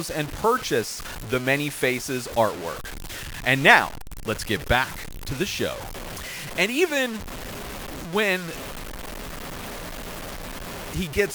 and purchase the Many Faces artwork. And now, let's get back to the show. And even when he gets